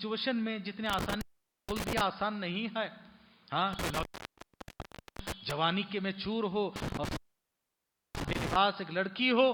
situation में जितने आसान नहीं है हाँ जवानी के में चूर हो बेलिबास एक लड़की हो